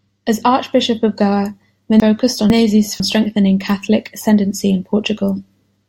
As Archbishop of Goa, Menezes focused on strengthening Catholic ascendancy in Portugal.